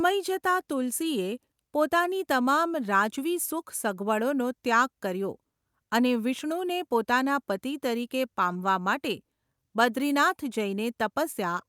જતાં તુલસીએ પોતાની તમામ રાજવી સુખ સગવડોનો ત્યાગ કર્યો અને વિષ્ણુને પોતાના પતિ તરીકે પામવા માટે બદ્રીનાથ જઈને તપસ્યા